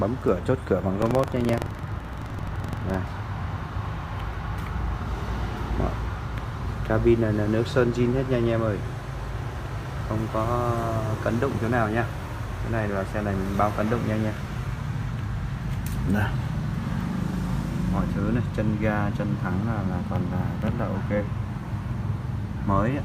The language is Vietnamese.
bấm cửa chốt cửa bằng remote nha anh em này. cabin này là nước sơn zin hết nha anh em ơi không có cấn đụng chỗ nào nha cái này là xe này mình bao cấn đụng nha nha đây mọi thứ này chân ga chân thắng là, là còn là rất là ok mới